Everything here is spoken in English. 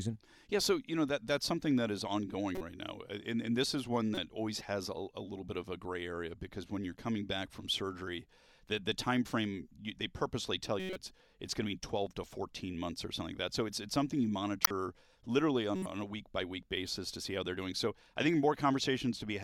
season? Yeah, so you know that that's something that is ongoing right now, uh, and and this is one that always has a, a little bit of a gray area because when you're coming back from surgery the the time frame you, they purposely tell you it's it's going to be 12 to 14 months or something like that. So it's it's something you monitor literally on a, on a week by week basis to see how they're doing. So I think more conversations to be